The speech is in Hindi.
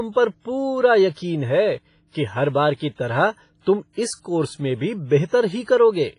तुम पर पूरा यकीन है कि हर बार की तरह तुम इस कोर्स में भी बेहतर ही करोगे।